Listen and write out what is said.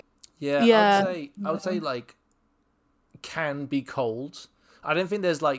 Yeah, yeah. I would say, I would say like can be cold I don't think there's like